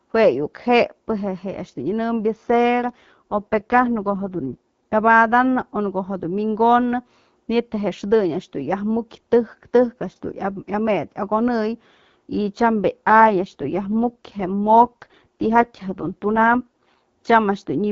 jue iukë jepë je'e a'ax dun nyënënbyë cera o pë kaj yëbadanë, ko'o jedun wi'inkonë, manytë je xëdëny a'ax dun yajmukyë tëjk, tëjk a'ax dun amyët yakonëy y tyam bi'i a'ay yajmukyë, mo'ok tijatyë jedun tunam tyam a'ax jedun